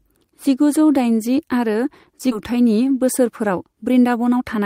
जिगुजौ दाइनजि आरो जौथाइनि बोसोरफोराव बृन्दाबनाव थानाय